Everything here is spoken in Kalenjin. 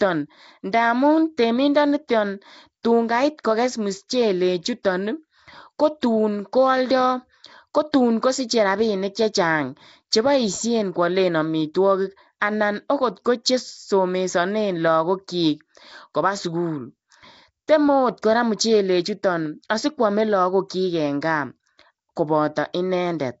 ndamun temindoniton tun kait kokes muchelechuton ii, kotun koaldoi, kotun kosiche rabiinik chechang che boisien kwalen amitwogik anan okot che somesone lagokyik koba sukul, temet ot kora muchelechuton asi kwame lagokyik eng gaa koboto inendet.